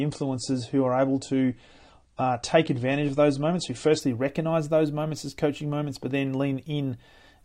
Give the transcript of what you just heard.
influencers who are able to uh, take advantage of those moments, who firstly recognize those moments as coaching moments, but then lean in